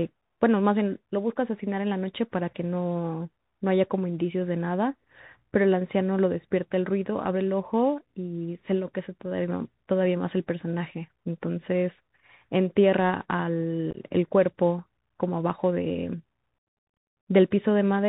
bueno, más bien lo busca asesinar en la noche para que no, no haya como indicios de nada, pero el anciano lo despierta el ruido, abre el ojo y se enloquece todavía, todavía más el personaje. Entonces entierra al, el cuerpo como abajo de, del piso de madera